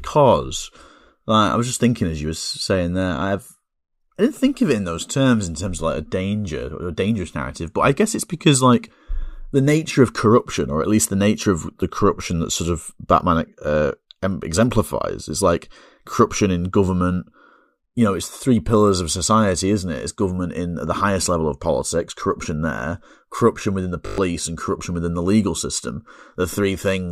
because like I was just thinking as you were saying there, I've I didn't think of it in those terms in terms of like a danger or a dangerous narrative, but I guess it's because like the nature of corruption, or at least the nature of the corruption that sort of Batman uh, exemplifies, is like corruption in government, you know, it's three pillars of society, isn't it? It's government in the highest level of politics, corruption there, corruption within the police, and corruption within the legal system. The three things